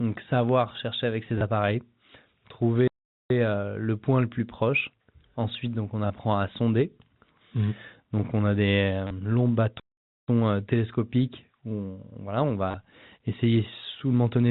Donc, savoir chercher avec ses appareils, trouver euh, le point le plus proche. Ensuite, donc, on apprend à sonder. Mm. Donc, on a des longs bâtons télescopiques où on, voilà, on va essayer sous le manteau